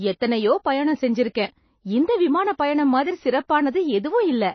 எத்தனையோ பயணம் செஞ்சிருக்கேன். இந்த விமானப் பயணம் மாதிரி சிறப்பானது எதுவும் இல்ல.